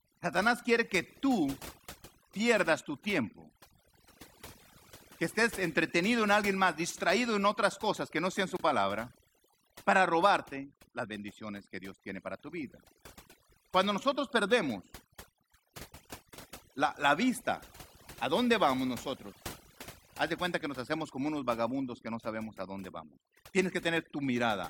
Satanás quiere que tú pierdas tu tiempo, que estés entretenido en alguien más, distraído en otras cosas que no sean su palabra, para robarte las bendiciones que Dios tiene para tu vida. Cuando nosotros perdemos la, la vista, ¿a dónde vamos nosotros? Haz de cuenta que nos hacemos como unos vagabundos que no sabemos a dónde vamos. Tienes que tener tu mirada